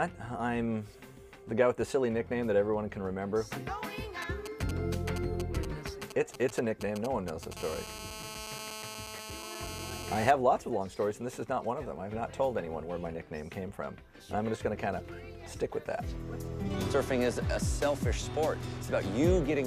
I'm the guy with the silly nickname that everyone can remember. It's it's a nickname. No one knows the story. I have lots of long stories, and this is not one of them. I've not told anyone where my nickname came from. And I'm just going to kind of stick with that. Surfing is a selfish sport. It's about you getting